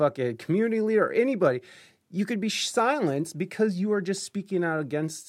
fucking community leader or anybody you could be silenced because you are just speaking out against